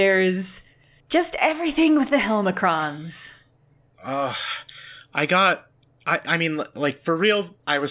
there's just everything with the Helmacrons. Ugh. I got I, I mean, like for real, I was